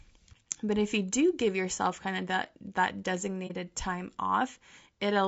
But if you do give yourself kind of that that designated time off, it